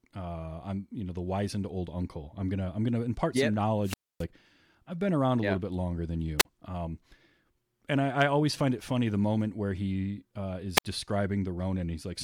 uh, I'm you know the wizened old uncle. I'm gonna I'm gonna impart yep. some knowledge Like I've been around a yep. little bit longer than you. Um, and I, I, always find it funny the moment where he uh, is describing the Ronin. He's like,